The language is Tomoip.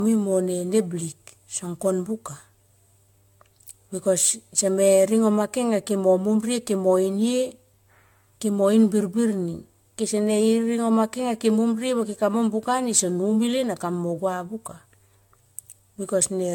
kamui mo ne blik. Son kon buka bikos seme i ringo make, ke mo mom rie ke mo inie ke mo in birbir ni kese ne i ringo make anga ke mon rie mo ke ka mom buka ni son mumil ena kamu mo gua buka bikos